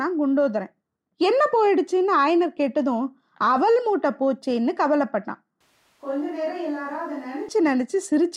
குண்டோதரன் என்ன போயிடுச்சுன்னு ஆயனர் கேட்டதும் அவல் மூட்டை போச்சேன்னு கவலைப்பட்டான் கொஞ்ச நேரம் எல்லாரும் அதை நினைச்சு நினைச்சு சிரிச்சாங்க